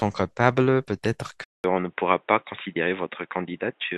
capables, peut-être qu'on ne pourra pas considérer votre candidature.